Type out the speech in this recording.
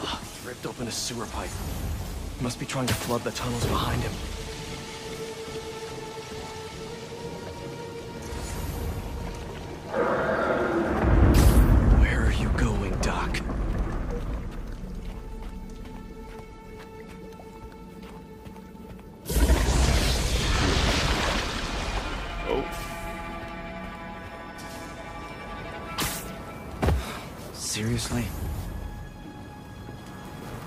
Ugh, ripped open a sewer pipe. Must be trying to flood the tunnels behind him. Seriously?